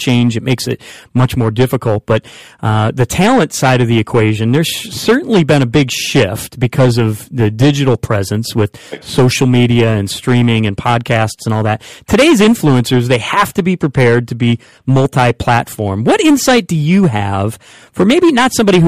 change, it makes it much more difficult. But uh, the talent side of the equation, there's certainly been a big shift because of the digital presence with social media and streaming and podcasts and all that. Today's influencers, they have to be prepared to be multi platform. What insight do you have? for maybe not somebody